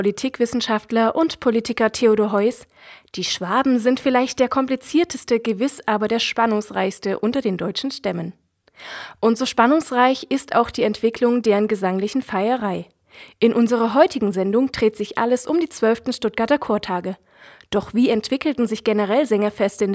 Politikwissenschaftler und Politiker Theodor Heuss? Die Schwaben sind vielleicht der komplizierteste, gewiss aber der spannungsreichste unter den deutschen Stämmen. Und so spannungsreich ist auch die Entwicklung deren gesanglichen Feierei. In unserer heutigen Sendung dreht sich alles um die 12. Stuttgarter Chortage. Doch wie entwickelten sich generell Sängerfeste in